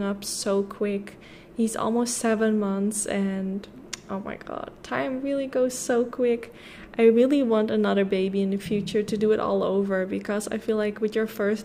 up so quick. He's almost seven months, and oh my god, time really goes so quick. I really want another baby in the future to do it all over because I feel like with your first